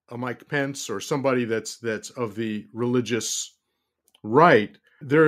a Mike Pence or somebody that's that's of the religious right they're